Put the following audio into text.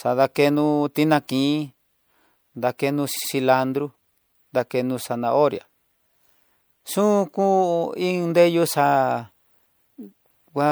xadakeno tinankin, xa ndakeno cilandro, dakeno zanahoria, uku iin deyú xa'á ngua